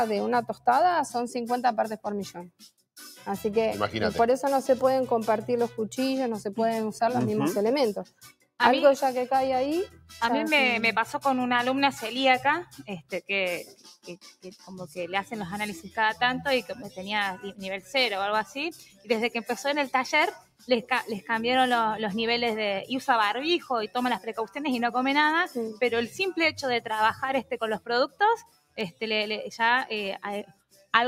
de una tostada son 50 partes por millón. Así que por eso no se pueden compartir los cuchillos, no se pueden usar los mismos elementos. Algo ya que cae ahí. A mí me, pasó con una alumna celíaca, este, que, como que le hacen los análisis cada tanto y que tenía nivel cero o algo así. Y desde que empezó en el taller, les, cambiaron los niveles de... Y usa barbijo y toma las precauciones y no come nada. Pero el simple hecho de trabajar este, con los productos, este, ya... Eh, algo